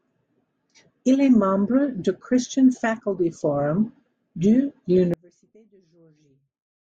Il est membre du Christian Faculty Forum de l'Université de Géorgie.